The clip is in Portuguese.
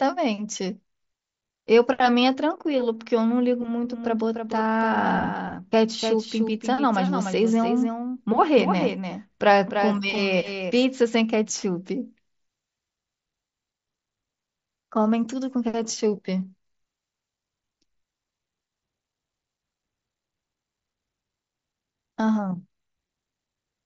Exatamente. Eu, para mim, é tranquilo, porque eu não ligo muito para botar ketchup em pizza, não. Mas vocês iam morrer, né? Para comer pizza sem ketchup. Comem tudo com ketchup. Aham.